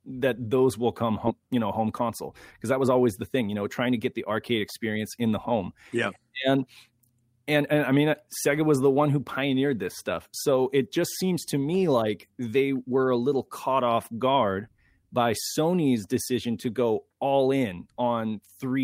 that those will come home you know home console because that was always the thing, you know, trying to get the arcade experience in the home. Yeah. And and and I mean uh, Sega was the one who pioneered this stuff. So it just seems to me like they were a little caught off guard by Sony's decision to go all in on